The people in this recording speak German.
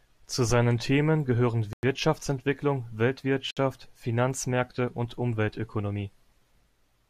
Zu seinen Themen gehören Wirtschaftsentwicklung, Weltwirtschaft, Finanzmärkte und Umweltökonomie.